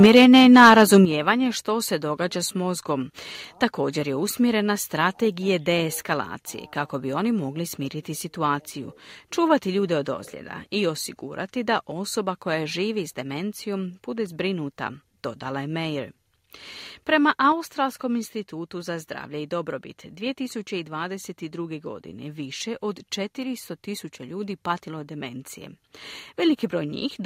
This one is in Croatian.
usmjeren je na razumijevanje što se događa s mozgom. Također je usmjerena strategije deeskalacije kako bi oni mogli smiriti situaciju, čuvati ljude od ozljeda i osigurati da osoba koja živi s demencijom bude zbrinuta, dodala je Mayer. Prema Australskom institutu za zdravlje i dobrobit 2022. godine više od 400 tisuća ljudi patilo od demencije. Veliki broj njih